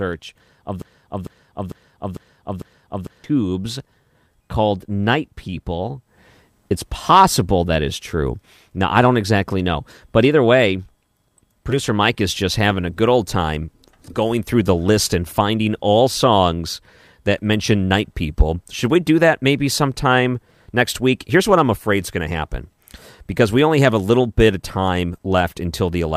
search of the Tubes called Night People. It's possible that is true. Now, I don't exactly know. But either way, producer Mike is just having a good old time going through the list and finding all songs that mention night people. Should we do that maybe sometime next week? Here's what I'm afraid is going to happen because we only have a little bit of time left until the